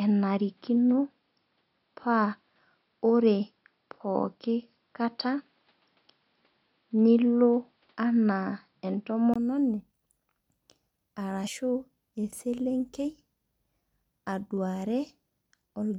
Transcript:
enarikino ore pookin kata nilo anaa entomononi arashu eselenkei aduari